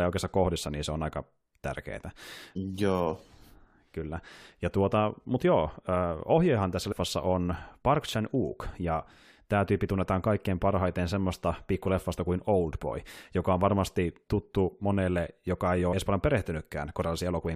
oikeassa kohdissa, niin se on aika tärkeää. Joo. Kyllä. Ja tuota, mutta joo, ohjehan tässä leffassa on Park chan Uuk, ja tämä tyyppi tunnetaan kaikkein parhaiten semmoista pikkuleffasta kuin Old Boy, joka on varmasti tuttu monelle, joka ei ole edes paljon perehtynytkään korallisiin elokuviin,